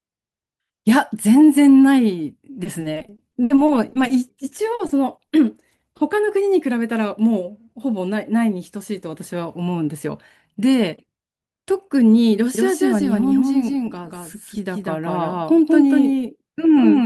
いや、全然ないですね。でも、まあ、い一応、その、他の国に比べたら、もう、ほぼない、ないに等しいと私は思うんですよ。で、特にロシア人は日本人が好きだから、本当に、うん、すご